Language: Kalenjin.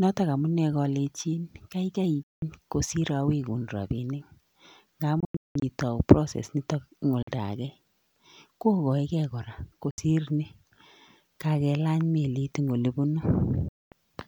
Notok amune kalechin kakai ikeny kosir awegun rabinik. Ngamun nginyitou process nitok eng olda age kokoegei kora kosir ni kakelany melit eng olipunu.